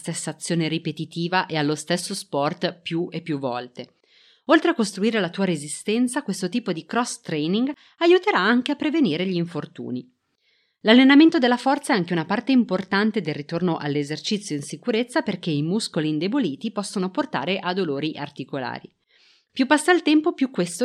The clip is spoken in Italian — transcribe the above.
stessa azione ripetitiva e allo stesso sport più e più volte. Oltre a costruire la tua resistenza, questo tipo di cross training aiuterà anche a prevenire gli infortuni. L'allenamento della forza è anche una parte importante del ritorno all'esercizio in sicurezza perché i muscoli indeboliti possono portare a dolori articolari. Più passa il tempo, più questo